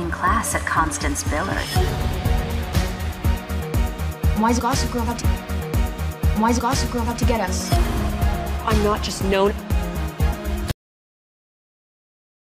class at Constance Billard. Why is Gossip Girl out to get us? I'm not just known,